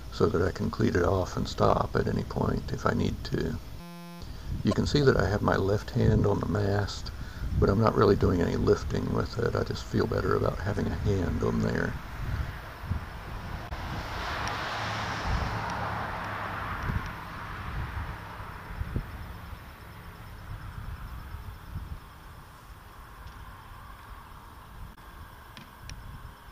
so that I can cleat it off and stop at any point if I need to. You can see that I have my left hand on the mast, but I'm not really doing any lifting with it. I just feel better about having a hand on there.